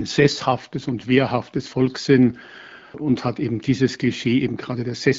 sesshaftes und wehrhaftes Volk sind und hat eben dieses Klischee eben gerade der